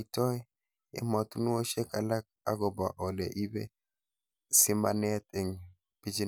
yaitoi ematinwoshek alak akopo ole ipe simanet eng' pichinwek